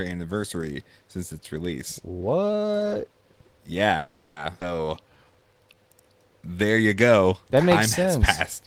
anniversary since its release. What? Yeah. So there you go. That makes sense.